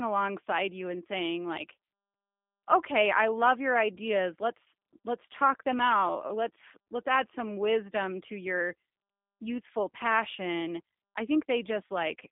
alongside you and saying like, "Okay, I love your ideas. Let's let's talk them out. Let's let's add some wisdom to your youthful passion." I think they just like